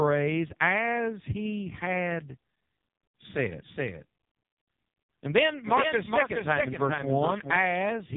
phrase, as he had said. And then mark it a second time in verse one, as